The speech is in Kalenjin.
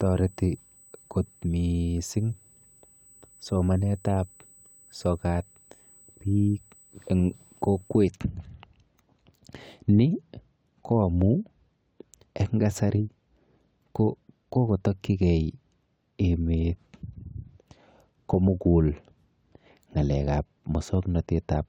Toreti kot mising somanetab sokat biik eng kokwet. Ni koamun en kasari kokokotakyigei emet komugul ngalekab moswoknatetab